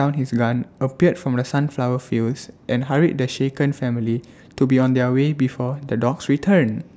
down his gun appeared from the sunflower fields and hurried the shaken family to be on their way before the dogs return